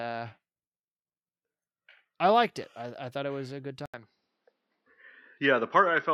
uh, I liked it. I, I thought it was a good time. Yeah, the part I fell